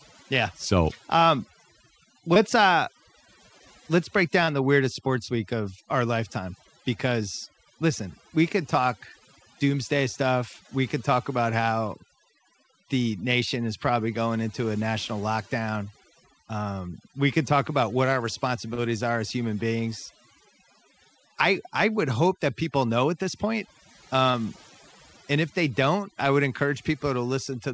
Yeah. So um, let's uh let's break down the weirdest sports week of our lifetime because listen, we could talk doomsday stuff. We could talk about how the nation is probably going into a national lockdown. Um, we could talk about what our responsibilities are as human beings. I I would hope that people know at this point um, and if they don't, I would encourage people to listen to